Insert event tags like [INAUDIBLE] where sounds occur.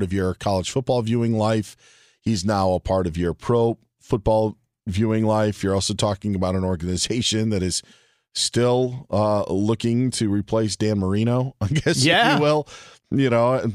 of your college football viewing life. He's now a part of your pro football viewing life. You're also talking about an organization that is still uh, looking to replace Dan Marino, [LAUGHS] I guess, yeah. if you will. You know,